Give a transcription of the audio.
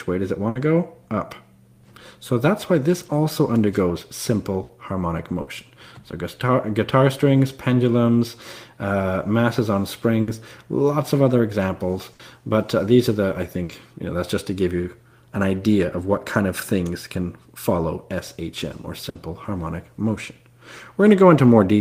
way does it want to go? Up. So that's why this also undergoes simple harmonic motion. So guitar, guitar strings, pendulums, uh, masses on springs, lots of other examples. But uh, these are the, I think, you know, that's just to give you an idea of what kind of things can follow SHM or simple harmonic motion. We're going to go into more